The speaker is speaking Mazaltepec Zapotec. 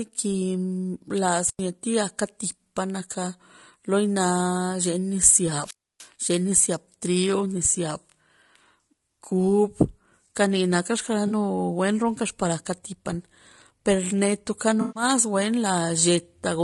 kin las mieti aka pana ka loi na lle nisyab llenisyab tri nis yab kup kanina kaxninop o wentox kara katipan perne tu pakanasla wendi yeta